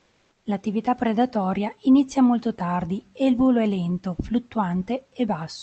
L'attività predatoria inizia molto tardi e il volo è lento, fluttuante e basso.